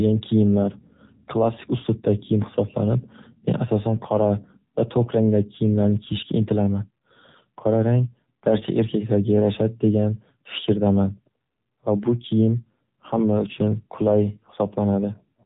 kiyimlar, klassik uslubdagi kiyim hisoblanib, men asosan qora va to'k rangdagi kiyimlarni kiyishga intilaman. Qora rang barcha erkaklarga yarashadi degan fikrdaman va bu kiyim hamma uchun qulay hisoblanadi.